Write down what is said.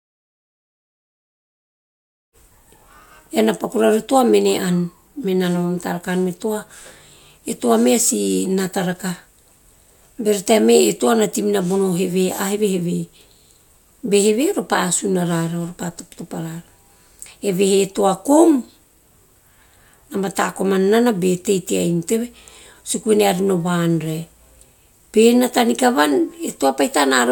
me bero vuri eara na paku rara e toa mene ann. Bean nn vamata rakaha nom e toa, e toa me a si nata rakaha, bero taem me e toa na tei minana bono heve, e toa a heveheve rakaha, be heve heve ore pa asun arara, ore pa topitopi arara. Evehe toa kou na mata komana nana be tei tea inu teve suku venei, are no va ann re, be nata nikavan e toa pahita na arau